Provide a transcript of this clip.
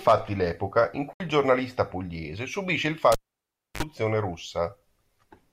infatti l'epoca in cui il giornalista pugliese subisce il fascino rivoluzione russa.